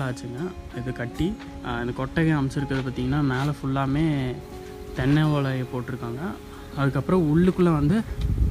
ஆச்சுங்க இது கட்டி இந்த கொட்டகை அமைச்சிருக்கிறது பார்த்திங்கன்னா மேலே ஃபுல்லாமே தென்னை ஓலையை போட்டிருக்காங்க அதுக்கப்புறம் உள்ளுக்குள்ளே வந்து